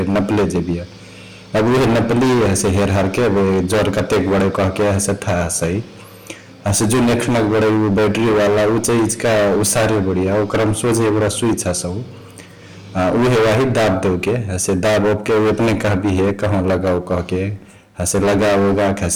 नपले जेबिय । एबे उहे नपली हसे हेरहारके एबे जर कतेक बडै कहके हसे थाह हसई । ह्से जुन एखनाक बडै उ बैटृवाला उ चैं इचिका उसारे बडिय । ओकरमा सोझे एगुडा स्विच हसउ अ उहे वाही दाब देओके हसे दाबओबके उ एपनही कहबिहे कह्ँवा लगओके कहके । हसे लगओगाके